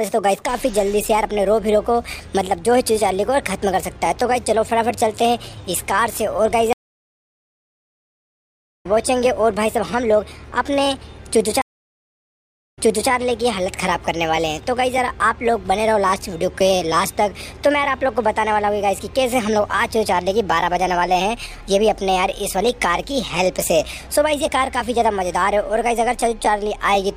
से तो गाइज काफ़ी जल्दी से यार अपने रो को मतलब जो है चोरी चार्ली को खत्म कर सकता है तो गाइज चलो फटाफट चलते हैं इस कार से और गाइज पहुँचेंगे और भाई साहब हम लोग अपने चार लेके हालत ख़राब करने वाले हैं तो गाई ज़रा आप लोग बने रहो लास्ट वीडियो के लास्ट तक तो मैं यार आप लोग को बताने वाला हूँ गाइज कि कैसे हम लोग आज चार लेके बारह बजाने वाले हैं ये भी अपने यार इस वाली कार की हेल्प से सो गाइज ये कार काफ़ी ज़्यादा मज़ेदार है और गाइज अगर चतुचार चार आएगी